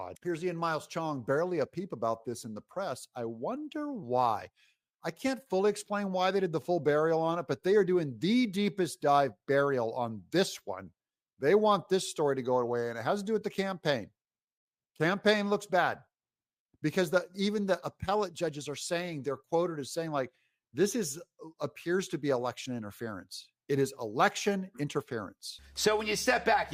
Piercy and Miles Chong barely a peep about this in the press. I wonder why. I can't fully explain why they did the full burial on it, but they are doing the deepest dive burial on this one. They want this story to go away, and it has to do with the campaign. Campaign looks bad because the even the appellate judges are saying they're quoted as saying like this is uh, appears to be election interference. It is election interference. So when you step back, you